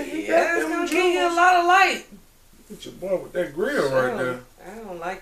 he yeah, got it's gonna give you a lot of light. at your boy with that grill sure. right there. I don't like